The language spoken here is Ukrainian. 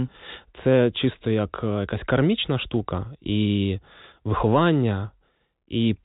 Це чисто як е, якась кармічна штука і виховання, і